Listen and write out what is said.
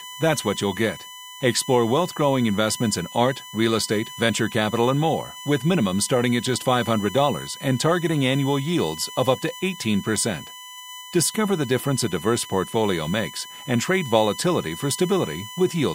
that's what you'll get. Explore wealth growing investments in art, real estate, venture capital, and more, with minimums starting at just $500 and targeting annual yields of up to 18%. Discover the difference a diverse portfolio makes and trade volatility for stability with